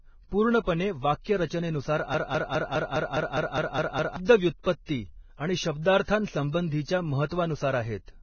पूर्णपणे वाक्यरचनेनुसार शब्दव्युत्पत्ती आणि शब्दार्थांसंबंधीच्या महत्त्वानुसार आहेत.